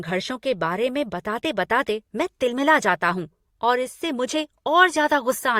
संघर्षों के बारे में बताते बताते मैं तिलमिला जाता हूँ और इससे मुझे और ज़्यादा गुस्सा